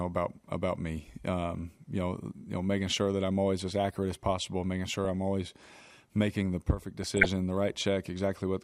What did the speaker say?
know, about about me. Um, you know, you know, making sure that I'm always as accurate as possible, making sure I'm always making the perfect decision, the right check, exactly what